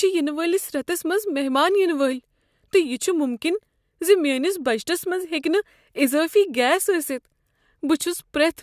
چھ ینہٕ وٲلس ریتس منٛز مہمان ینہٕ وٲلۍ، تہٕ یہ چھ ممکن زِ میٲنس بجٹس منٛز ہیکِہ نہٕ اضٲفی گیس ٲستھ۔ بہٕ چھس پرٛتھ